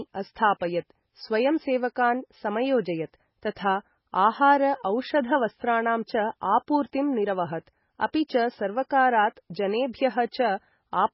अस्थापयत्, स्वयंसेवकान् समयोजयत्, तथा आहार औषध वस्त्राणां च आपूर्तिम् निरवहत्, अपि च सर्वकारात्, जनेभ्यः च